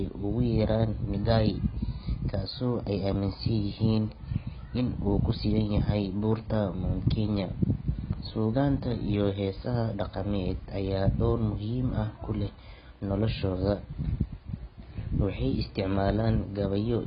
ey ooguyeeraan Migaia kaaso e aminsanyihin in u kusuganyahy burta Mt Kenya. Sugaanta iyo hesaha daqaniyeed aya door muhiim ah kuleh noloshooda. waxey isticmalaan gabeyo